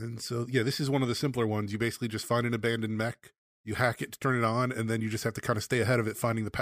And so, yeah, this is one of the simpler ones. You basically just find an abandoned mech, you hack it to turn it on, and then you just have to kind of stay ahead of it, finding the